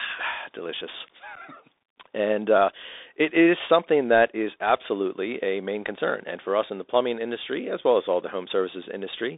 Delicious. and uh, it is something that is absolutely a main concern. And for us in the plumbing industry, as well as all the home services industry,